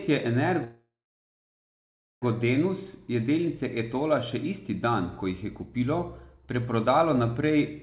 Energo Denus je delnice Etola še isti dan, ko jih je kupilo, preprodalo naprej